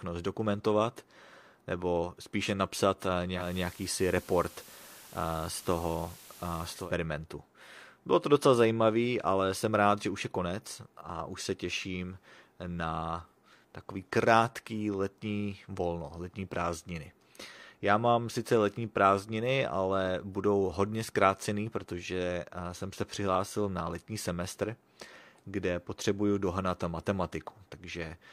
zdokumentovat, nebo spíše napsat eh, nějaký si report eh, z toho, eh, z toho experimentu. Bylo to docela zajímavý, ale jsem rád, že už je konec a už se těším na takový krátký letní volno, letní prázdniny. Já mám sice letní prázdniny, ale budou hodně zkrácený, protože jsem se přihlásil na letní semestr, kde potřebuju dohnat matematiku. Takže